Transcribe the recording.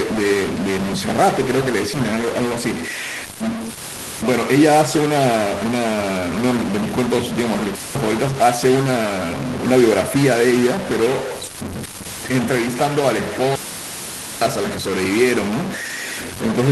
de, de Monserrate, creo que le decían, algo, algo así. Bueno, ella hace una, una, uno de mis cuentos, digamos, de mis favoritas, hace una, una biografía de ella, pero entrevistando al esposo, a las que sobrevivieron, ¿no? Entonces